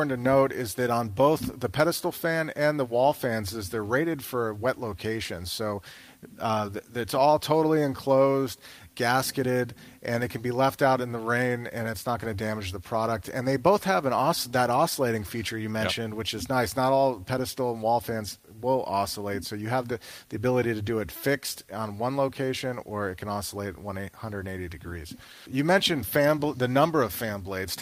to note is that on both the pedestal fan and the wall fans is they're rated for wet locations. So uh, it's all totally enclosed gasketed, and it can be left out in the rain, and it's not going to damage the product. And they both have an os- that oscillating feature you mentioned, yep. which is nice. Not all pedestal and wall fans will oscillate, so you have the, the ability to do it fixed on one location, or it can oscillate 180 degrees. You mentioned fan bl- the number of fan blades.